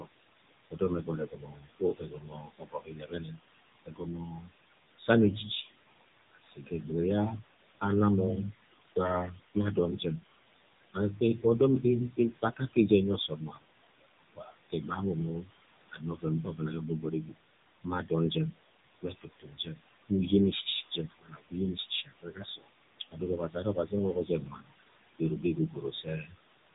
odom egot egomo og-ogobini ebene egomo san ejiji ga egbege ye ana mo gua-adon jang wa egba agọmọ ana oven gbor oven ayo gbogbori gwud ma adon jang ma etutun gang ma unyeng eshi shi jang aboni abo uyeng eshishi afe ga so-od adoro obazi ane, obazi nwobe je nwa gberuk ga egogoro se